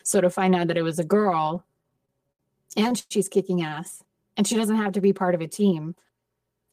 So to find out that it was a girl and she's kicking ass and she doesn't have to be part of a team